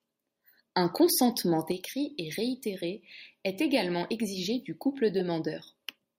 Un consentement écrit et réitéré est également exigé du couple demandeur.